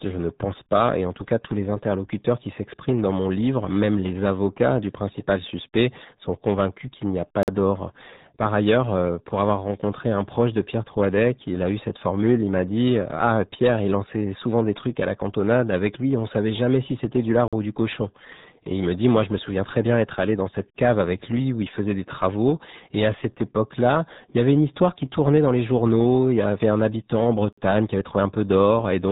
je ne pense pas, et en tout cas tous les interlocuteurs qui s'expriment dans mon livre, même les avocats du principal suspect, sont convaincus qu'il n'y a pas d'or. Par ailleurs, euh, pour avoir rencontré un proche de Pierre Troadec, il a eu cette formule, il m'a dit « Ah, Pierre, il lançait souvent des trucs à la cantonade, avec lui, on savait jamais si c'était du lard ou du cochon. » Et il me dit « Moi, je me souviens très bien être allé dans cette cave avec lui où il faisait des travaux, et à cette époque-là, il y avait une histoire qui tournait dans les journaux, il y avait un habitant en Bretagne qui avait trouvé un peu d'or, et